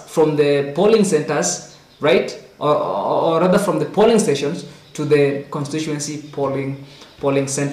from the polling centers, right? Or, or, or rather from the polling stations to the constituency polling polling center.